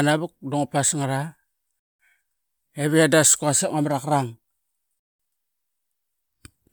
anavuk dungua pas ngat iv iyie de quasik nguamat aqarong